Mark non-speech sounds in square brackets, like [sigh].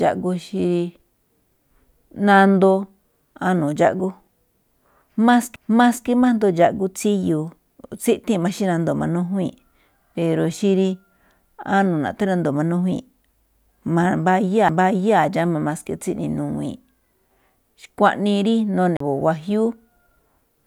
dxáꞌgú, xí nandoo anu̱u̱ dxáꞌgú, maske máꞌ asndo dxáꞌgú tsíyuu, tsíꞌthée̱n xí nandoo̱ manújuwíi̱nꞌ. [noise] pero xí rí anu̱u̱ naꞌthán rí nandoo̱ manújuwíi̱nꞌ, mbayáa̱ dxáma maske tsíꞌne nuwii̱nꞌ. Xkuaꞌnii rí nune̱ xa̱bo̱ [noise] wajiúú,